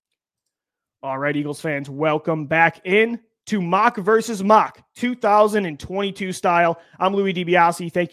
All right, Eagles fans, welcome back in to Mock versus Mock 2022 style. I'm Louie DiBiase. Thank